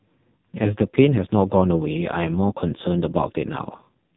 as the pain has not gone away I am more concerned about it now